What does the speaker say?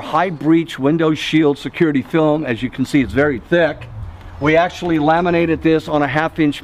high breach window shield security film. As you can see, it's very thick. We actually laminated this on a half inch